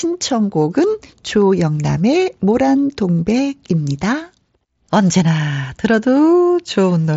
신청곡은 조영남의 모란동백입니다. 언제나 들어도 좋은